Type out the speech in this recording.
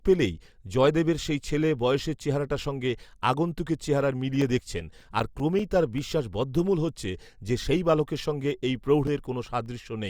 পেলেই জয়দেবের সেই ছেলে বয়সের চেহারাটার সঙ্গে আগন্তুকের চেহারা মিলিয়ে দেখছেন, আর ক্রমেই তাঁর বিশ্বাস বদ্ধমূল হচ্ছে যে সেই বালকের সঙ্গে এই প্রৌঢ়ের কোনো সাদৃশ্য